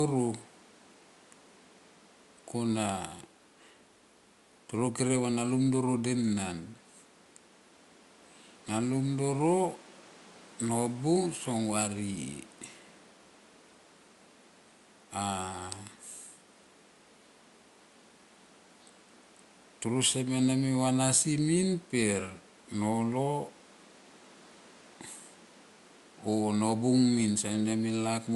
doro kona toro kere va nalum doro denan. Nalum doro nobung son varie a toro semene ni va nasi min per nollo o nobun min sene min laik mo